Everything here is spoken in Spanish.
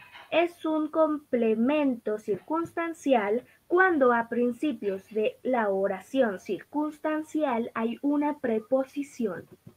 Es un complemento circunstancial cuando a principios de la oración circunstancial hay una preposición.